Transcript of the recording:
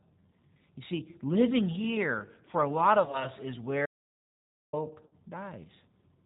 You see, living here for a lot of us is where hope dies.